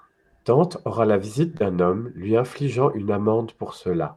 Dante aura la visite d'un homme lui infligeant une amende pour cela.